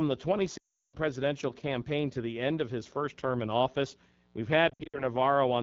the 2016 presidential campaign to the end of his first term in office. We've had Peter Navarro on